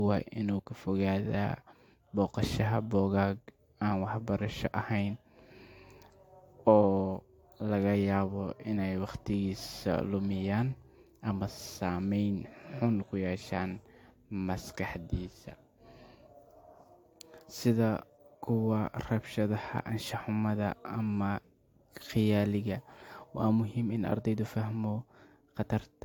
waa inuu ka fogaadaa booqashada bogag aan waxbarasho ahayn oo laga yaabo inay waqtigiisa lumiyaan ama saameyn xun ku yeeshaan maskaxdiisa, sida kuwa rabshadaha, anshax-xumada, ama khiyaaliga. Waa muhiim in ardaygu fahmo khatarta